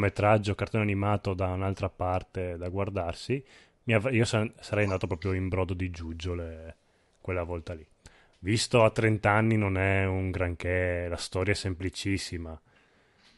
cortometraggio, cartone animato da un'altra parte da guardarsi, av- io sa- sarei andato proprio in brodo di giuggiole quella volta lì. Visto a 30 anni non è un granché, la storia è semplicissima,